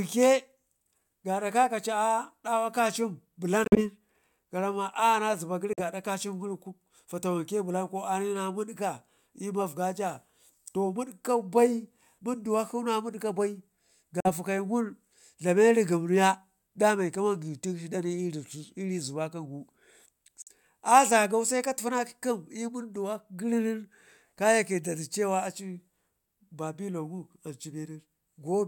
kəmkə gaada gaada ƙa kaci adawa kashem bulalmin karamma a naziba gəri gaada kashe mgu fatawanke blan ko anina muddika l'maugaja to mud'ƙau bai munduwakshu na mudikoba, i gafa kwaya wun dlemau rigəmiya dame kə mangaucinkshi dane iri ziba kəmgu azagau se kattina kəm l'munduwa gəri nen ka yekəntadu cewa acu babilo wun aci benin gobe